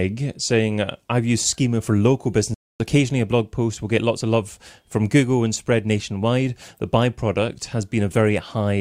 saying, uh, "I've used Schema for local businesses. Occasionally, a blog post will get lots of love from Google and spread nationwide. The byproduct has been a very high